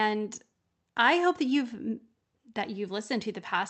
And I hope that you've that you've listened to the past